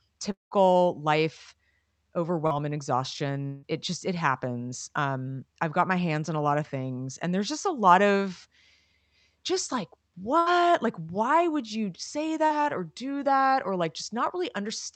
typical life overwhelm and exhaustion. It just it happens. Um, I've got my hands on a lot of things, and there's just a lot of just like what like why would you say that or do that or like just not really